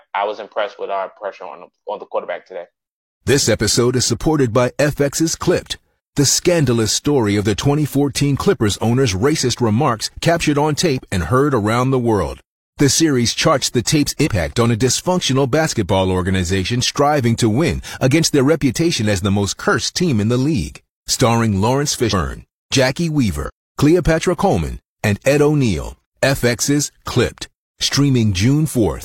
I was impressed with our pressure on the, on the quarterback today. This episode is supported by FX's Clipped, the scandalous story of the 2014 Clippers owner's racist remarks captured on tape and heard around the world. The series charts the tape's impact on a dysfunctional basketball organization striving to win against their reputation as the most cursed team in the league. Starring Laurence Fishburne, Jacki Weaver, Cleopatra Coleman, and Ed O'Neill. FX's Clipped, streaming June 4th,